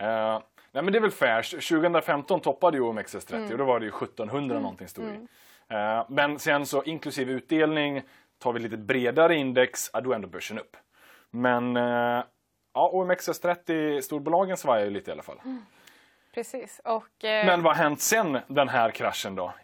Ja. Uh, nej men det är väl fair. 2015 toppade ju OMXS30 mm. och då var det ju 1700 mm. någonting stod mm. Uh, men sen så inklusive utdelning, tar vi lite bredare index, ja, då är ändå börsen upp. Men uh, ja, OMXS30, storbolagen svajar ju lite i alla fall. Mm. Precis. Och, eh... Men vad har hänt sen den här kraschen då,